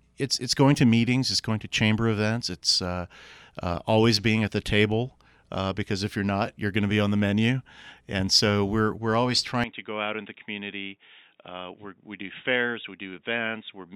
it's it's going to meetings, it's going to chamber events, it's uh, uh always being at the table uh, because if you're not, you're going to be on the menu. And so we're we're always trying to go out in the community. Uh, we do fairs, we do events, we